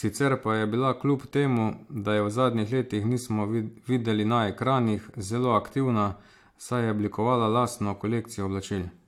Sicer pa je bila kljub temu, da je v zadnjih letih nismo videli na ekranih, zelo aktivna, saj je oblikovala lastno kolekcijo oblačil.